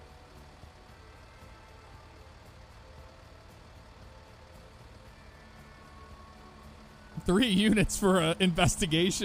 Three units for an uh, investigation.